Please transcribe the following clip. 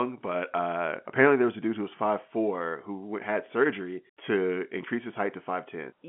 But uh, apparently, there was a dude who was five four who had surgery to increase his height to five ten.